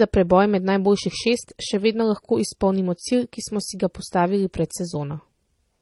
za preboj med najboljših šest, še vedno lahko izpolnimo cilj, ki smo si ga postavili pred sezono.